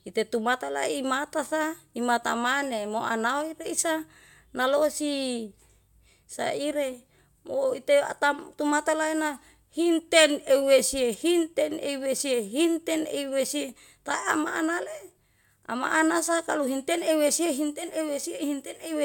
itetumata laimata sa, imata mane moanawire isa nalosi saire moite atam tumatalaena hinten euw esie, hinten iwesie, hinten iwesie taam amale amaana sakalu hinten ewesie hinten, hinten ewisie, hinten